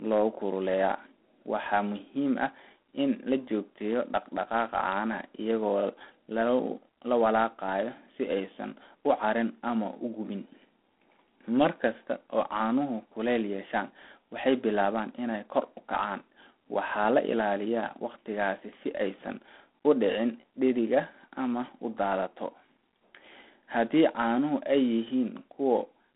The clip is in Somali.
loo kululeeyaa. Waxaa muhiim ah in la joogteeyo dhaqdhaqaaqa caanaha iyadoo la walaaqayo si aysan u caarin ama u gubin. Mar kasta oo caanuhu kulayl yeeshaan, waxay bilaabaan inay kor u kacaan waana in la ilaaliyaa waqtigaas si aysan u ka dhicin dheriga ama u daadato. Haddii caanuhu ay yihiin kuwo